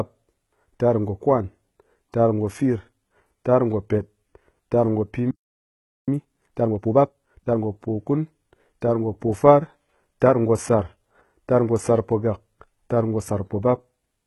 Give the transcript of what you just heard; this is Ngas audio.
tar go kwan, tar go fir, tar go pet, tar go pimi, tar go pobap, tar go pokun. tar go pofar, tar go sar, tar go sar po gak. tar go sar po bap.